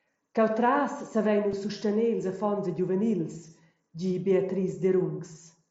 Cheutras savein nus sustener ils affons e giuvenils», gi Beatrice Derungs.